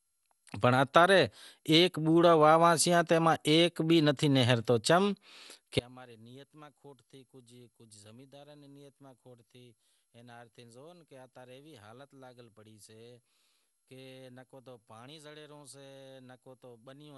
پنڑ اتا رے ایک پھول واہواساں تے ماں ایک بھی نتھی نہرتو کم کہ اماری نیت ماں کھوٹ تھے گئی، زمینداراں ری نیت ماں کھوٹ تھے گئی اتارے حالت لاگل پڑی سے کہ نکو تو پانڑی زڑے رہیوں سے نکو تو بنیوں